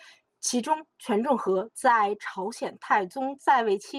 其中权仲和在朝鲜太宗在位期